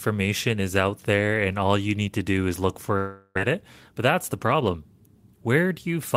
information is out there and all you need to do is look for it. But that's the problem. Where do you